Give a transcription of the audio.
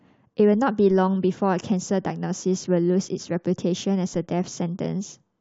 it will not be long before a cancer diagnosis will lose its reputation as a death sentence